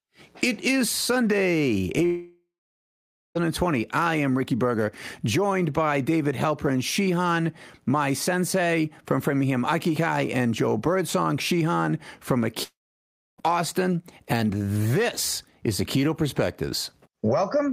It is Sunday, April 2020. I am Ricky Berger, joined by David and Shihan, my sensei from Framingham Aikikai, and Joe Birdsong Shihan from Aikido Austin. And this is Aikido Perspectives. Welcome.